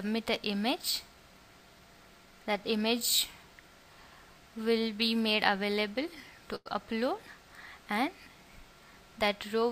submit the image that image will be made available to upload and that row